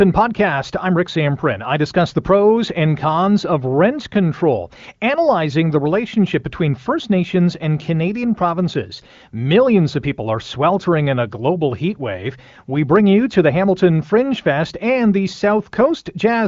podcast. I'm Rick Samprin. I discuss the pros and cons of rent control, analyzing the relationship between First Nations and Canadian provinces. Millions of people are sweltering in a global heat wave. We bring you to the Hamilton Fringe Fest and the South Coast Jazz